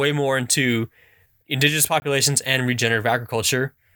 way more into indigenous populations and regenerative agriculture